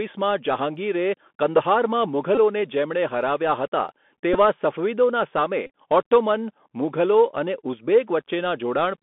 છવ્વીસમાં જહાંગીરે, કંદહારમાં મુઘલોને જેમણે હરાવ્યા હતા, તેવા સફવિદોના સામે ઓટ્ટોમન, મુઘલો અને ઉઝબેક વચ્ચેના જોડાણ